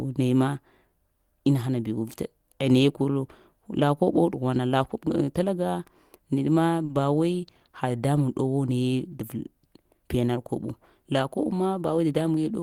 naya ma inahana beɗuwo, vita aya naye korulo, la koɓo ɗughwana, la kob. Talaga neɗ ma ba wai ha dadambuŋ ɗowuwo da val piyanaɗ koɓwo la koɓ ma ba wai dadambuŋe